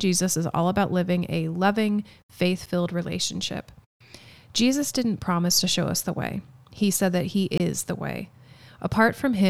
Jesus is all about living a loving, faith filled relationship. Jesus didn't promise to show us the way, he said that He is the way. Apart from